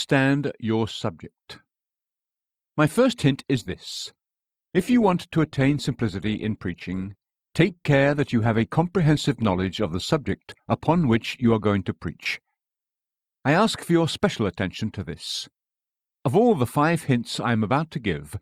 Understand your subject. My first hint is this if you want to attain simplicity in preaching, take care that you have a comprehensive knowledge of the subject upon which you are going to preach. I ask for your special attention to this. Of all the five hints I am about to give,